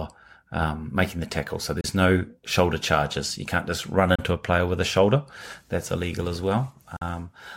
um, making the tackle. So there's no shoulder charges. You can't just run into a player with a shoulder. That's illegal as well. Um,